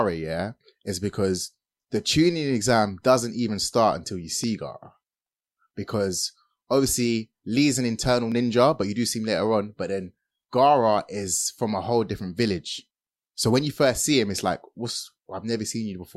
yeah, is because the Chuunin exam doesn't even start until you see Gaara. Because obviously Lee's an internal ninja, but you do see him later on. But then Gaara is from a whole different village. So when you first see him, it's like, what's I've never seen you